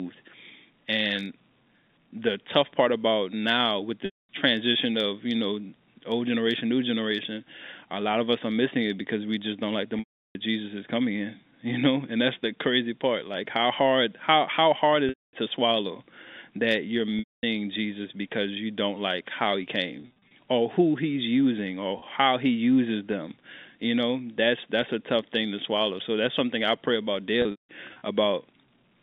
And the tough part about now with transition of you know old generation new generation a lot of us are missing it because we just don't like the jesus is coming in you know and that's the crazy part like how hard how how hard is to swallow that you're missing jesus because you don't like how he came or who he's using or how he uses them you know that's that's a tough thing to swallow so that's something i pray about daily about